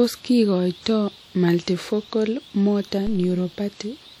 Tos kikoitoo multifocal motor neuropathy